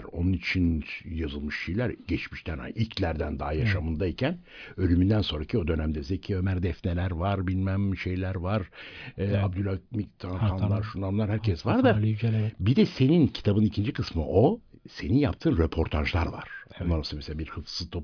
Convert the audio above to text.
onun için yazılmış şiirler geçmişten, ilklerden daha yaşamındayken ölümünden sonraki o dönemde Zeki Ömer defneler var, bilmem şeyler var. E, evet. Abdülhamit Tarhanlar, şunlar herkes var da. Bir de senin kitabın ikinci kısmı o. Senin yaptığın röportajlar var. Evet. Bunlar mesela bir Hıfzı